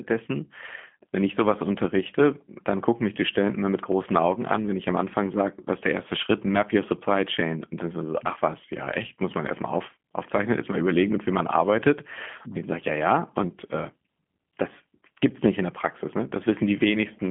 dessen. Wenn ich sowas unterrichte, dann gucken mich die Studenten immer mit großen Augen an, wenn ich am Anfang sage, was ist der erste Schritt, map your supply chain. Und dann ist man so, ach was, ja echt, muss man erstmal auf, aufzeichnen, erstmal überlegen, mit wem man arbeitet. Und ich sage, ja, ja, und äh, das gibt's nicht in der Praxis. Ne? Das wissen die wenigsten,